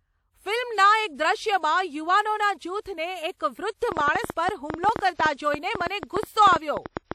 ફિલ્મના એક દૃશ્યમાં યુવાનોના જૂથને એક વૃદ્ધ માણસ પર હુમલો કરતા જોઈને મને ગુસ્સો આવ્યો.